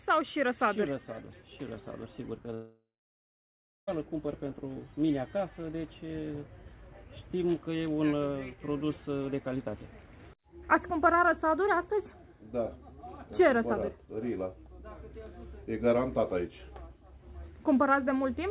sau și răsaduri? Și răsaduri, și răsaduri, sigur că școală, cumpăr pentru mine acasă, deci știm că e un produs de calitate. Ați cumpărat răsaduri astăzi? Da. Ce răsaduri? Rila. E garantat aici. Cumpărați de mult timp?